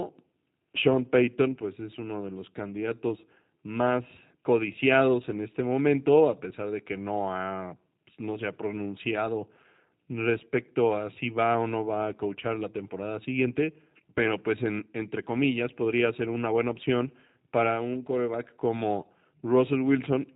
Sean Payton pues es uno de los candidatos más codiciados en este momento, a pesar de que no, pues, no se ha pronunciado respecto a si va o no va a coachar la temporada siguiente pero pues entre comillas podría ser una buena opción para un coreback como Russell Wilson,